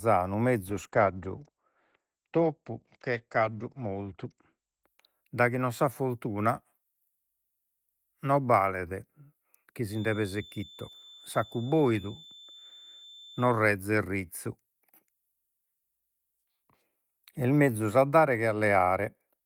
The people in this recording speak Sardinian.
manzanu. Mezus caddu toppu che caddu mortu, daghi non s'at fortuna no balet chi sinde peset chito, saccu boidu no rezet rizzu, est mezus a dare che leare.